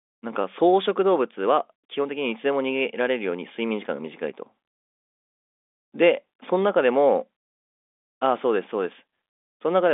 なんか草食動物は基本的にいつでも逃げられるように睡眠時間が短いと。で、その中でも、あ、そうです、そうです。その中で